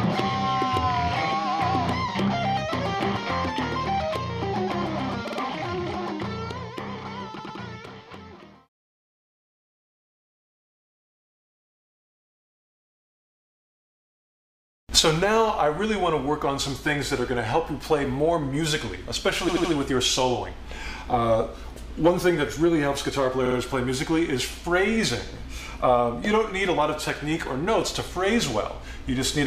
So now I really want to work on some things that are going to help you play more musically, especially with your soloing. Uh, one thing that really helps guitar players play musically is phrasing. Um, you don't need a lot of technique or notes to phrase well. You just need